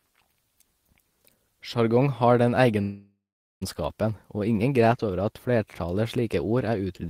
Sjargong har den eigenskapen, og ingen græt over at flertallet slike ord er